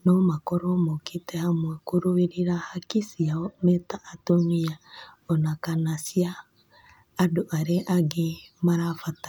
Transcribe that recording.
nomakorwe mokĩte hamwe kũrũĩrĩra haki ciao meta atumia ona kana cia andũ arĩa angĩ marabatara